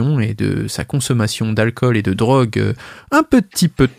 et de sa consommation d'alcool et de drogue euh, un petit peu